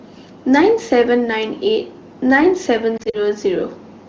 nine seven nine eight nine seven Zero Zero